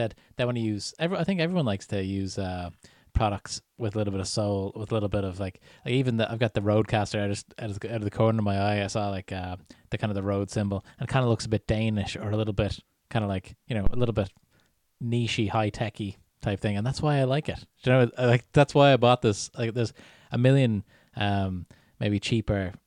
said, they want to use. Every, I think everyone likes to use uh, products with a little bit of soul, with a little bit of like, like even the, I've got the RodeCaster I just out of the corner of my eye. I saw like uh, the kind of the road symbol, and kind of looks a bit Danish or a little bit kind of like you know a little bit nichey, high techy type thing, and that's why I like it. Do you know, like that's why I bought this. Like, there's a million um, maybe cheaper